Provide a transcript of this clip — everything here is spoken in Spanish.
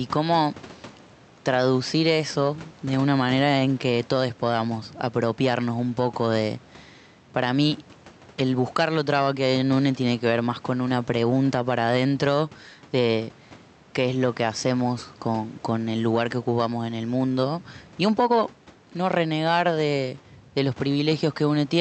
y cómo traducir eso de una manera en que todos podamos apropiarnos un poco de... Para mí, el buscar lo traba que hay en UNE tiene que ver más con una pregunta para adentro de qué es lo que hacemos con, con el lugar que ocupamos en el mundo y un poco no renegar de, de los privilegios que UNE